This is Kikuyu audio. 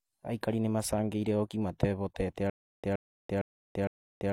Aikari nĩ marcangĩire ooki matehotete